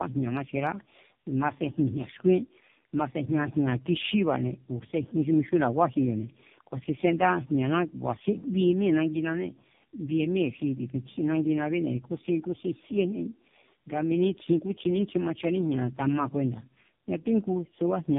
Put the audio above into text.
jña̱ machjenrá ma sejin jña̱ xkúíén, ma sejin jña̱ kixíba̱ne̱ ku̱ sejin xi mixúnra̱a gúájiyo̱ne̱, ku̱a̱sin séndá jña̱ná, ku̱a̱sín bie míée̱ nanginanée̱, bie míée̱ xi i̱ tjin nanginabíne̱ kúsín, kúsin síé nga mi nítjin kútjin nítjin majchaní jña̱ nga ma kuenda̱, ngatíjngu subá jña̱